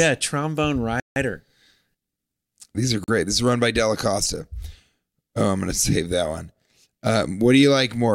Yeah, trombone rider. These are great. This is run by Delacosta. Oh, I'm going to save that one. Um, what do you like more,